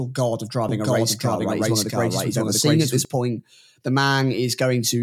god of driving a race car, right? He's one of the greatest we've ever seen at this point. The man is going to